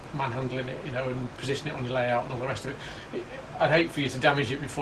manhandling it you know and position it on your layout and all the rest of it I'd hate for you to damage it before